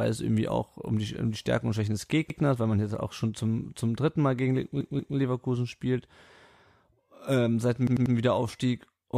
weiß irgendwie auch um die, um die Stärken und Schwächen des Gegners, weil man jetzt auch schon zum, zum dritten Mal gegen Leverkusen spielt, ähm, seit dem Wiederaufstieg